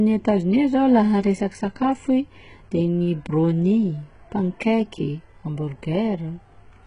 any Etazonia zao laha resaky sakafo i de gny brownie, pancake i, hamburger.